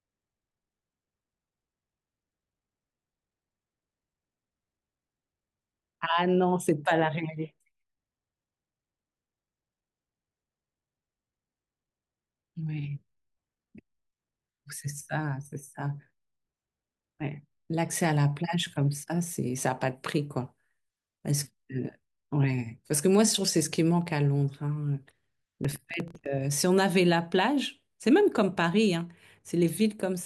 Ah non, c'est pas la réalité. Oui, c'est ça, c'est ça. Ouais. L'accès à la plage comme ça, c'est, ça n'a pas de prix, quoi. Est-ce que, ouais. Parce que moi, je trouve que c'est ce qui manque à Londres. hein. Le fait, euh, si on avait la plage, c'est même comme Paris, hein. C'est les villes comme